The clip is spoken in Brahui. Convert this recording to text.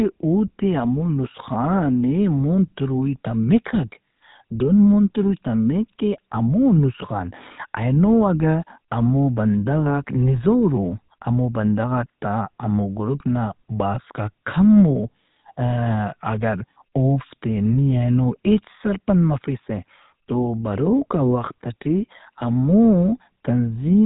اوفتے ہمونسخان ئے مون تروئی تمکک۔ دہن مون تِروئی تمک کہ ہمو نسخان اینو اگہ ہمو بندغاک نزور او، ہمو بندغات آ ہمو گروپ نا باسکاک کم او، آ- اگہ اوفتے نی اینوہچ سرپند مفیسہ تو بروکا وخت ئٹےہمو تنظیم